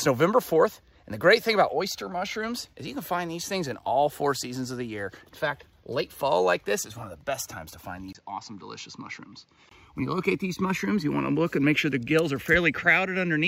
It's November 4th. And the great thing about oyster mushrooms is you can find these things in all four seasons of the year. In fact, late fall like this is one of the best times to find these awesome, delicious mushrooms. When you locate these mushrooms, you want to look and make sure the gills are fairly crowded underneath